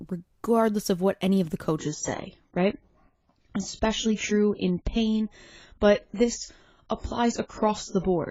regardless of what any of the coaches say, right? especially true in pain, but this applies across the board,